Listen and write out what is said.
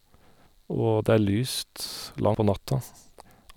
Og det er lyst langt utpå natta